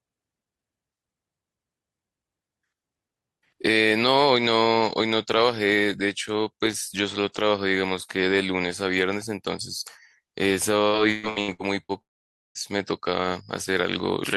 Eh, no, hoy no, hoy no trabajé. De hecho, pues yo solo trabajo, digamos que de lunes a viernes, entonces eh, sábado y domingo muy pocas me toca hacer algo